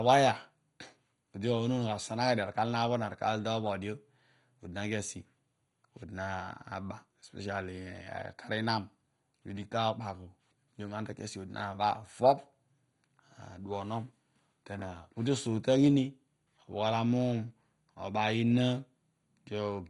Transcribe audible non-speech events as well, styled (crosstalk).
wire (noise) odi onon gha, asane gha dio kar olo nabhọ na ru kar olo topọ dio, odi naghi asi podi naba akar enam bho idigh to okpagh bho ede amem ana tasi odi na vobh aduonon den ah. Podi osoor taghini obboghol amuum, oba ina, odi